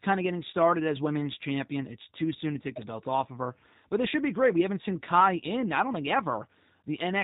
kind of getting started as women's champion. It's too soon to take the belt off of her, but this should be great. We haven't seen Kai in, I don't think ever, the NXT